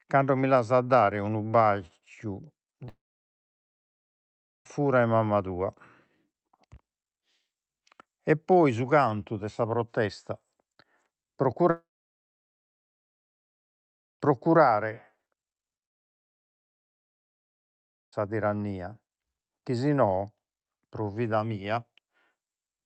cando mi l'as a dare, unu de fura 'e mamma tua. E poi su cantu de sa protesta, procurade sa tirannia, chi si no, pro vida mia,